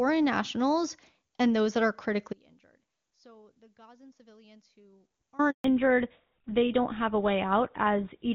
nationals and those that are critically aren't injured, they don't have a way out, as